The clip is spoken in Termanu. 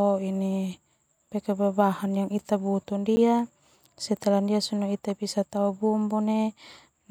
tao bahan tao bumbu